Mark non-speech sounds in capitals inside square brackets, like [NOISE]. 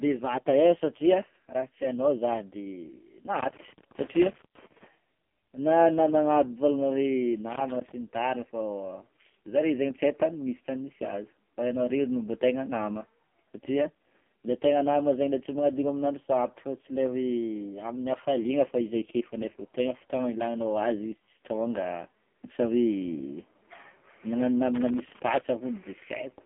bevata e satria raha tsy anao zah de naty satria na namagna aby nivolagna hoe namagna sy ny tariny fô zare zegny tsy hay tany misy tany nisy azy fa ianao irery no mbô tegna nama satria le tegna namagna zegny le tsy magnadigno amin'ny andro sarotro fô tsy le hoe amin'ny hafaliana fo izy ake fa nefa tegna fotoagna ilanao azy izy tsy tonga sa hoe [HESITATION] magnano namagna misy patsa hono de tsy haiko,